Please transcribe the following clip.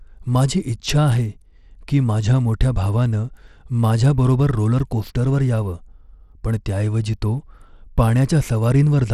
माझी इच्छा आहे की माझ्या मोठ्या भावानं माझ्याबरोबर रोलरकोस्टरवर यावं. पण त्याऐवजी तो पाण्याच्या सवारींवर